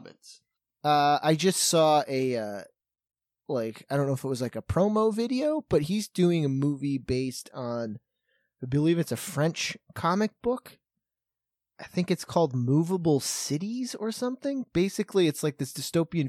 Hobbits. Uh, I just saw a uh, like I don't know if it was like a promo video, but he's doing a movie based on I believe it's a French comic book. I think it's called Movable Cities or something. Basically, it's like this dystopian